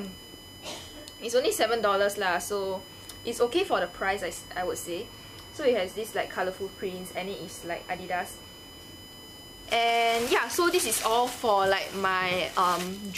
it's only seven dollars lah, so it's okay for the price I, I would say. So it has this like colorful prints and it is like Adidas and yeah so this is all for like my um